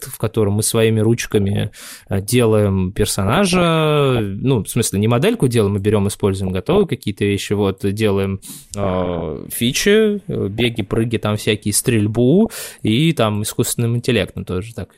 в котором мы своими ручками э, делаем персонажа, ну, в смысле, не модельку делаем, мы берем, используем готовые какие-то вещи, вот, делаем э, фичи, беги, прыги, там всякие, стрельбу, и там искусственным интеллектом тоже так